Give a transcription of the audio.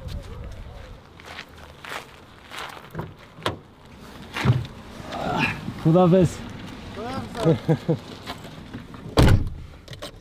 Hudafes. Hudafes.